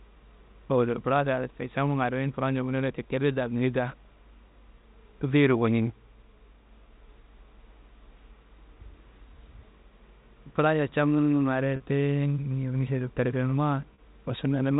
ôwel dire fûraša ke camuŋare fûrašar te keru daa minida bîyir goñiŋg. Fûraša camiŋa re tee mišil noore